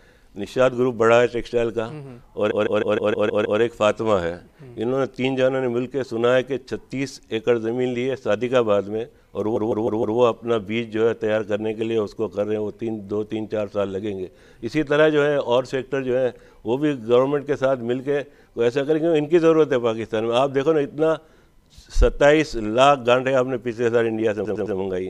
نشاد group بڑا ہے textile کا اور ایک فاطمہ ہے انہوں نے تین جانوں نے مل کے سنا ہے کہ چھتیس ایکڑ زمین لی ہے صادق آباد میں اور وہ اپنا بیج جو ہے تیار کرنے کے لیے اس کو کر رہے ہیں وہ تین دو تین چار سال لگیں گے اسی طرح جو ہے اور سیکٹر جو ہیں وہ بھی گورنمنٹ کے ساتھ مل کے ایسا کریں کہ ان کی ضرورت ہے پاکستان میں آپ دیکھو نا اتنا ستائیس لاکھ گانٹے آپ نے پچھلے سال انڈیا سے منگائی